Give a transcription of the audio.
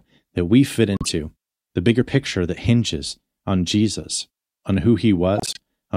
that we fit into, the bigger picture that hinges on Jesus, on who he was,